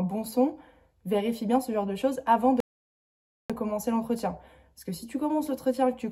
bon son. Vérifie bien ce genre de choses avant de commencer l'entretien. Parce que si tu commences l'entretien, que tu